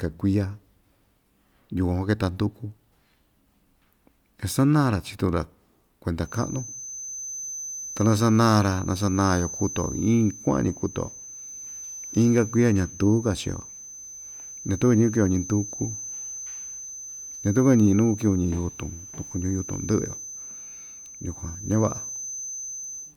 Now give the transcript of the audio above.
inka kuiya yukuan kuaketa ndúku ñasanaa‑ra chii‑tun ta kuenda ka'nu ta nasanaa‑ra nasana‑yo kutuo iin kua'an‑ñi kutuo inka kuiya ñatuu‑ka chio ñatu‑ka ñɨvɨ kiso ñi‑ndúku ñatu‑ka ñi nu kuki'un ñii yutun tu kuñu yutun ndɨ'ɨ‑yo yukuan ñava'a